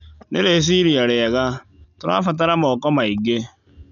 Nĩ rĩciria rĩega, tũrabatara moko maingĩ.